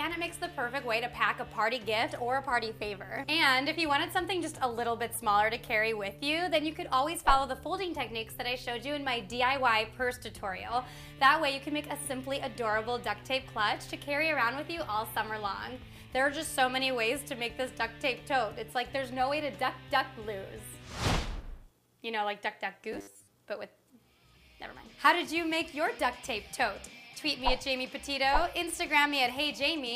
and it makes the perfect way to pack a party gift or a party favor. And if you wanted something just a little bit smaller to carry with you, then you could always follow the folding techniques that I showed you in my DIY purse tutorial. That way you can make a simply adorable duct tape clutch to carry around with you all summer long. There are just so many ways to make this duct tape tote. It's like there's no way to duck duck lose. You know, like duck duck goose, but with, never mind. How did you make your duct tape tote? Tweet me at Jamie Petitto, Instagram me at Hey Jamie,